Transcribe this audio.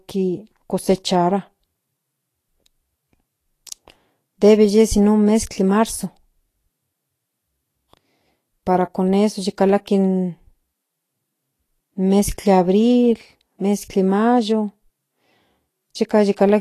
ki kosecharua debe yes inon mezkli marzo para con eso yikalaki in meskli de abril meskli mayo yeka yikalaki